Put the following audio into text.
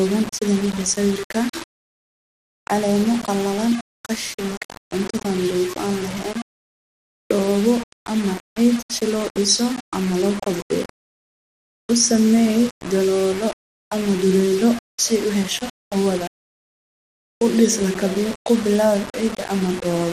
sida mida sawirka. Caleemo qalladan. Qashinka cuntada duufan laheyn doobo ama cid si loo dhisoo ama loo kobbiyo. U sameyey daloolo ama duleelo si u hesho xawada. U dhig slakabiyo ku bilaabo cid ama doobo.